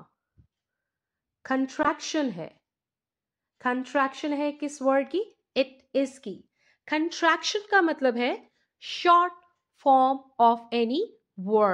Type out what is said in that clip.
contraction है contraction है किस वर्ड की इट इज की कंट्रैक्शन का मतलब है शॉर्ट फॉर्म ऑफ एनी